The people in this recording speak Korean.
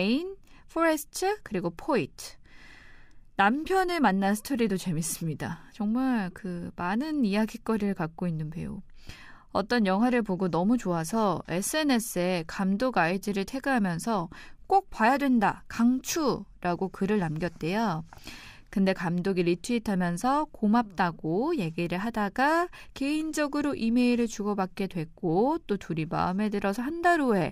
레인, 포레스트 그리고 포이트. 남편을 만난 스토리도 재밌습니다. 정말 그 많은 이야기거리를 갖고 있는 배우. 어떤 영화를 보고 너무 좋아서 SNS에 감독 아이디를 태그하면서 꼭 봐야 된다, 강추라고 글을 남겼대요. 근데 감독이 리트윗하면서 고맙다고 얘기를 하다가 개인적으로 이메일을 주고받게 됐고 또 둘이 마음에 들어서 한 달 후에